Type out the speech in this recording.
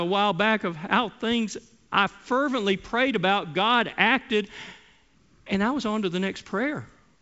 a while back of how things I fervently prayed about, God acted, and I was on to the next prayer.